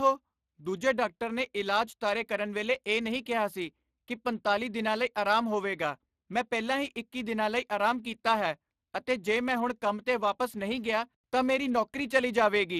ਹੋ? ਦੂਜੇ ਡਾਕਟਰ ਨੇ ਇਲਾਜ ਤਾਰੇ ਕਰਨ ਵੇਲੇ ਇਹ ਨਹੀਂ ਕਿਹਾ ਸੀ ਕੀ ਪੰਤਾਲ਼ੀ ਦਿਨਾਂ ਲਈ ਆਰਾਮ ਹੋਵੇਗਾ ਮੈਂ ਪਹਿਲਾਂ ਹੀ ਇੱਕੀ ਦਿਨਾਂ ਲਈ ਆਰਾਮ ਕੀਤਾ ਹੈ ਅਤੇ ਜੇ ਮੈਂ ਹੁਣ ਕੰਮ ਤੇ ਵਾਪਸ ਨਹੀਂ ਗਿਆ ਤਾਂ ਮੇਰੀ ਨੌਕਰੀ ਚੱਲੀ ਜਾਵੇਗੀ